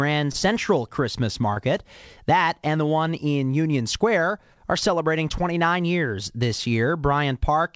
Grand Central Christmas Market. That and the one in Union Square are celebrating 29 years this year. Bryant Park,